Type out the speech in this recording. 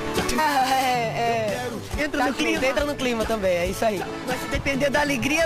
Ah, é, é. Entra tá no clima. Entra no clima também, é isso aí. Mas se depender da alegria